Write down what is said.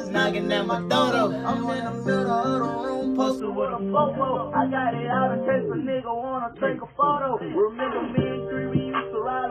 knocking at my dodo. I'm in the middle of the room, posted with a fofo. I got it out in case a nigga wanna take a photo. Remember me and three, we used to ride